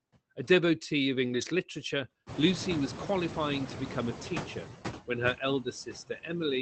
A devotee of English literature, Lucy was qualifying to become a teacher when her elder sister Emily,